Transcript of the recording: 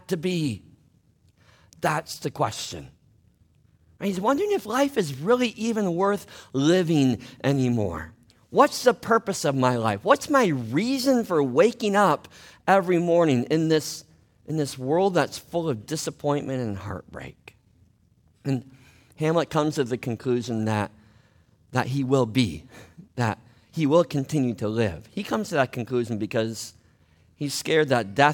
to be. That's the question. And he's wondering if life is really even worth living anymore. What's the purpose of my life? What's my reason for waking up every morning in this, in this world that's full of disappointment and heartbreak? And Hamlet comes to the conclusion that that he will be, that he will continue to live. He comes to that conclusion because he's scared that death